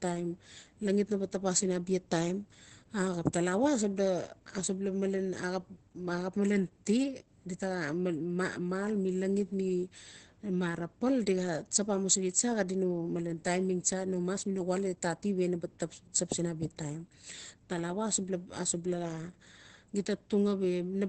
taim laxit na ba tapas sin abia taim axp talawa asubla asubala malen axp malen ti mal mi laxit mi mara pal di xaa tsap amusili tsa xadi no taiming tsa no mas mi no wala di taa ati nave na ba tsap sin abia taim talawa asebula-asebula laa gita tugaa we